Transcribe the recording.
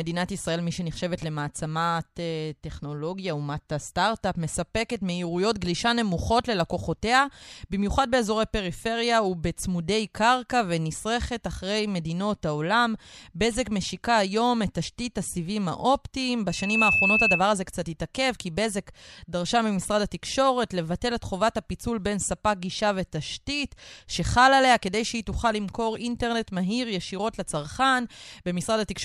שמדינת ישראל, מי שנחשבת למעצמת אה, טכנולוגיה אומת הסטארט-אפ, מספקת מהירויות גלישה נמוכות ללקוחותיה, במיוחד באזורי פריפריה ובצמודי קרקע, ונשרכת אחרי מדינות העולם. בזק משיקה היום את תשתית הסיבים האופטיים. בשנים האחרונות הדבר הזה קצת התעכב, כי בזק דרשה ממשרד התקשורת לבטל את חובת הפיצול בין ספק גישה ותשתית שחל עליה, כדי שהיא תוכל למכור אינטרנט מהיר ישירות לצרכן. הצרכן. במשרד התקשורת